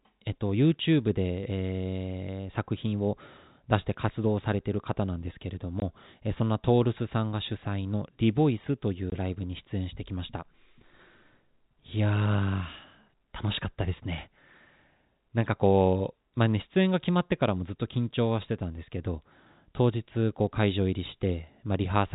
えっと、YouTube で、えー、作品を出して活動されてる方なんですけれども、えそんなトールスさんが主催の「リボイス」というライブに出演してきましたいやー楽しかったですねなんかこうまあね出演が決まってからもずっと緊張はしてたんですけど当日こう会場入りして、まあ、リハーサ